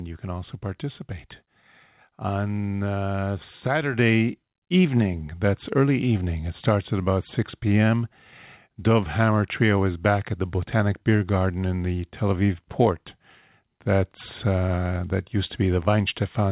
and you can also participate. On uh, Saturday evening, that's early evening, it starts at about 6 p.m. Dov Hammer Trio is back at the Botanic Beer Garden in the Tel Aviv port. That's uh, that used to be the Weihenstephan